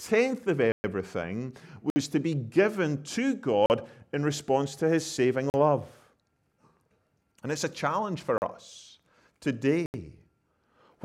tenth of everything was to be given to God in response to his saving love. And it's a challenge for us today.